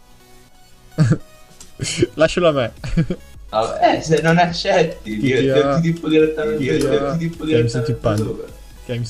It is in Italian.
Lascialo a me. Vabbè, eh, se non accetti, ti, ti, ti tipo direttamente sopra. Ok, mi sto tippando.